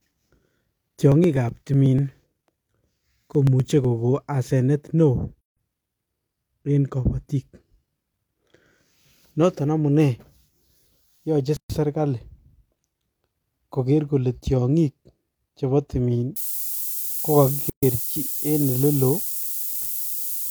Tiongikab timin komuchei kokon asenet neo eng kabatik, notok amune yochei serikali kogeer kole tiongik chebo timin ko kakikerchin ole loo